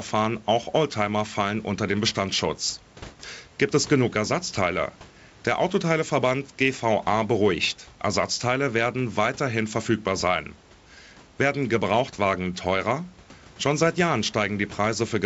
weiterfahren, auch Oldtimer fallen unter den Bestandsschutz. Gibt es genug Ersatzteile? Der Autoteileverband GVA beruhigt. Ersatzteile werden weiterhin verfügbar sein. Werden Gebrauchtwagen teurer? Schon seit Jahren steigen die Preise für